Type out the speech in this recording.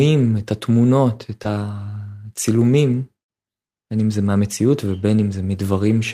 את התמונות, את הצילומים, בין אם זה מהמציאות ובין אם זה מדברים